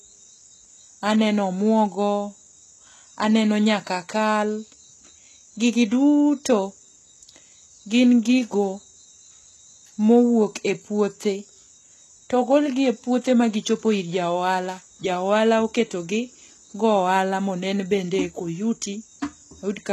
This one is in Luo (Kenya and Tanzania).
aneno omuogo aneno nyaka kal, gigi duto gin gigo mowuok e puothe to ogolgi e puothe magichopo ir ja ohala, ja ohala oketogi ogo ohala mondo oyud